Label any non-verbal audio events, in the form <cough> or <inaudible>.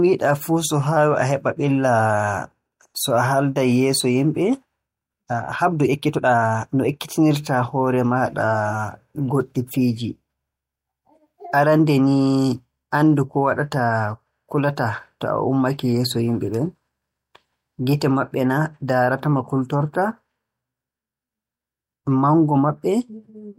ummii-ɗaa fuu so haa yo a heɓa ɓilla so a haalday yeeso yimɓe <hesitation> haɓdu ekkito-ɗaa no ekkitirta hoore maaɗa goɗɗi fiiji. Arannde ni, anndu ko waɗata kulata so a ummake yeeso yimɓe ɓen. Gite maɓbe na, ndaarata ma kultorta, mawngu maɓɓe